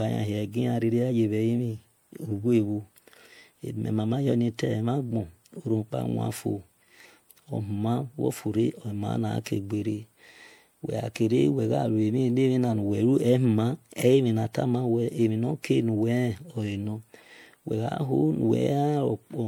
kpai an egie riri yebhe limi ebhue bhu ebime mama yoni ta awofo ohuma ofure oi maya na gha ke gbere when gha kere were ghalue mhi ehe mhi na nuwel lu ehima atamawe emhi noke elehor wel gha hol nuwel